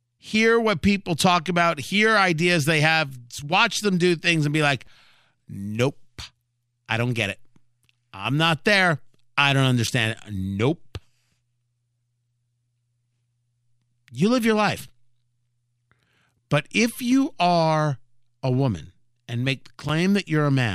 hear what people talk about, hear ideas they have, watch them do things, and be like, nope, I don't get it. I'm not there. I don't understand it. Nope. You live your life. But if you are a woman and make the claim that you're a man,